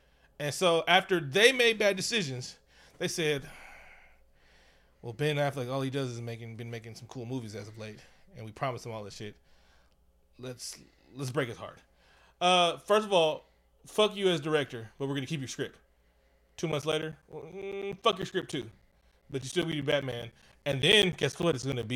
And so after they made bad decisions, they said, "Well, Ben Affleck, all he does is making been making some cool movies as of late." and we promised him all this shit. Let's let's break his heart. Uh, first of all, fuck you as director, but we're gonna keep your script. Two months later, mm, fuck your script too, but you still be Batman. And then guess what? It's gonna be